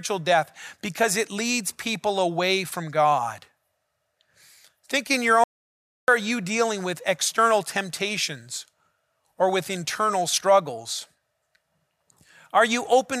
death because it leads people away from God. Think in your own are you dealing with external temptations or with internal struggles? Are you open